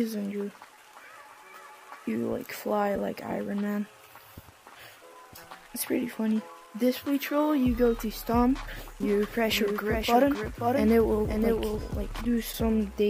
and you you like fly like Iron Man. It's pretty funny. This troll. you go to stomp, you press your grip button, and it will like do some